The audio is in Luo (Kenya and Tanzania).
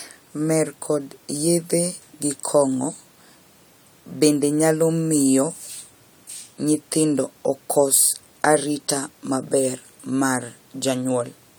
Mer kod yedhe gi kong'o bende nyalo miyo nyithindo kos arita maber mar janyuol.